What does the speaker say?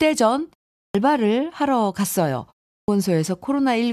전 알바를 하러 갔어요. 보건소에서 코로나19